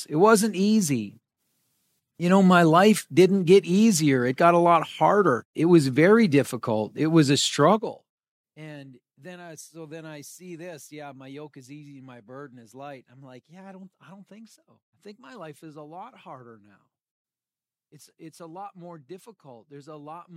it wasn't easy you know, my life didn't get easier. It got a lot harder. It was very difficult. It was a struggle. And then I so then I see this, yeah, my yoke is easy, my burden is light. I'm like, yeah, I don't I don't think so. I think my life is a lot harder now. It's it's a lot more difficult. There's a lot